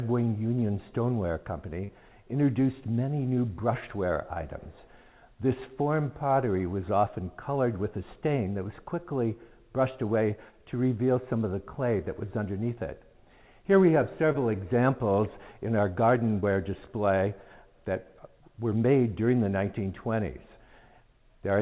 Wing Union Stoneware Company introduced many new brushware items. This form pottery was often colored with a stain that was quickly brushed away to reveal some of the clay that was underneath it. Here we have several examples in our gardenware display that were made during the 1920s. There are